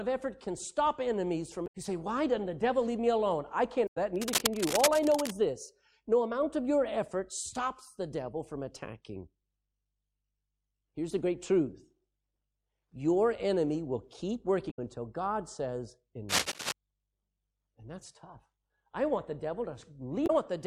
of effort can stop enemies from You say, Why doesn't the devil leave me alone? I can't that, neither can you. All I know is this no amount of your effort stops the devil from attacking. Here's the great truth your enemy will keep working until God says, Enough. And that's tough. I want the devil to leave. want the